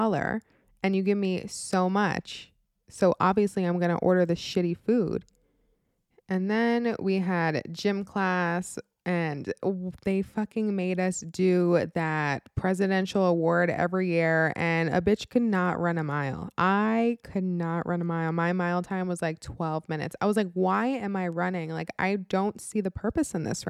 dollar and you give me so much. So obviously, I'm going to order the shitty food. And then we had gym class, and they fucking made us do that presidential award every year. And a bitch could not run a mile. I could not run a mile. My mile time was like 12 minutes. I was like, why am I running? Like, I don't see the purpose in this